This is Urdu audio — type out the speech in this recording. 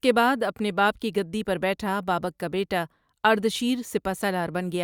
کے بعد اپنے باپ کی گدی پربیٹھا بابک کا بیٹا اردشیر سپہ سالار بن گیا